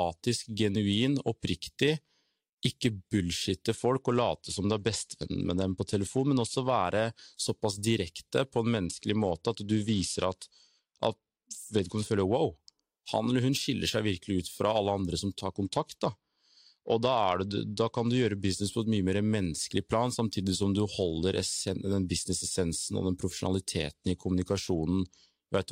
empatisk, genuin, oppriktig, ikke bullshitte folk og late som du er bestevennen med dem på telefon, men også være såpass direkte på en menneskelig måte at du viser at, at vedkommende føler wow, han eller hun skiller seg virkelig ut fra alle andre som tar kontakt. Da. Og da, det, da, kan du gjøre business på et mye mer menneskelig plan, samtidig som du holder essen, den business-essensen og den profesjonaliteten i kommunikasjonen. Du vet,